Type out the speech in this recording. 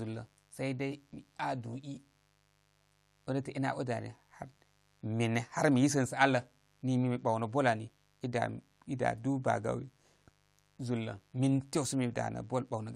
zul lə saidai aa dubarubar i odətə' e'nə' aa odə ari, mene har mi yisəsə' alə ni min mi ɓaw nə ball ani i da, i da dubar bagauri zulə. Min tew sə mi danə ball ɓawnəgə